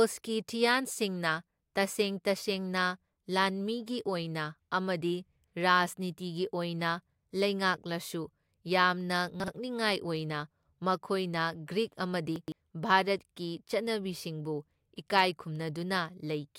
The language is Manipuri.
ꯁ꯭ꯀꯤꯊꯤꯌꯥꯟꯁꯤꯡꯅ ꯇꯁꯦꯡ ꯇꯁꯦꯡꯅ ꯂꯥꯟꯃꯤꯒꯤ ꯑꯣꯏꯅ ꯑꯃꯗꯤ ꯔꯥꯖꯅꯤꯇꯤꯒꯤ ꯑꯣꯏꯅ ꯂꯩꯉꯥꯛꯂꯁꯨ, ꯌꯥꯝꯅ ꯉꯛꯅꯤꯉꯥꯏ ꯑꯣꯏꯅ ꯃꯈꯣꯢꯅ ꯒ꯭ꯔꯤꯛ ꯑꯃꯗꯤ ꯚꯥꯔꯠꯀꯤ ꯆꯠꯅꯕꯤꯁꯤꯡꯕꯨ ꯏꯀꯥꯏ ꯈꯨꯝꯅꯗꯨꯅ ꯂꯩꯈꯤ꯫